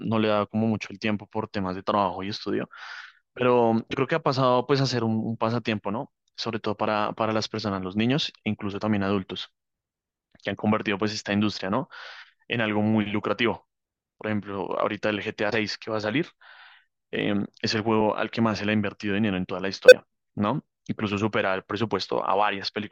no le da como mucho el tiempo por temas de trabajo y estudio. Pero creo que ha pasado pues a ser un, un pasatiempo, ¿no? Sobre todo para, para las personas, los niños, e incluso también adultos, que han convertido pues esta industria, ¿no? En algo muy lucrativo. Por ejemplo, ahorita el GTA 6 que va a salir, eh, es el juego al que más se le ha invertido dinero en toda la historia, ¿no? Incluso supera el presupuesto a varias películas